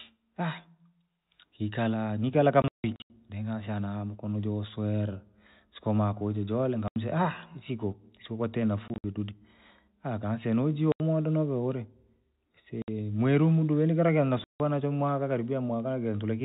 kikalaa, nikala kama wiki, denikasha na haa kono jouswirire, sikomaa kuja jole kamwea isiko, isiko kwatee nafuu kidudi, akanisea nojio umuda novaa uri. Aisee! Mweri imudu kira into nasumbua nachoo mwaka karibia mwaka na kintu